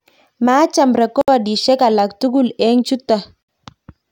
maacham rekodisiek alak tugul eng' chuto